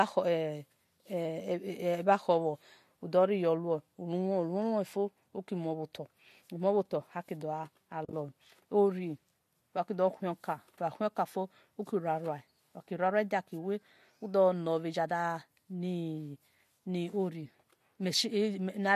obhor ulumhon fo uki muo bho tor aki dor gha le ori ori aki do khuon ka ugha khuon ku fo uki rua-rua ede gha ki wel uki dor lo bhe jia da-li ori machine na